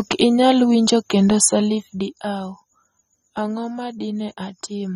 Ok inyal winjo kendo Salif Diao: Ang'o ma dine atimo?